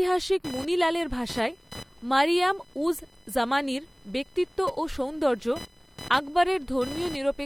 ঐতিহাসিক মুনি লালের ভাষায়, 'মারিয়াম উজ জামানির ব্যক্তিত্ব ও সৌন্দর্য আকবরের ধর্মীয়